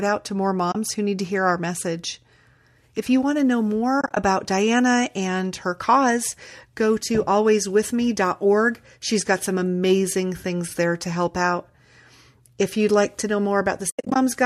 out to more moms who need to hear our message. If you want to know more about Diana and her cause, go to alwayswithme.org. She's got some amazing things there to help out. If you'd like to know more about the Sick Moms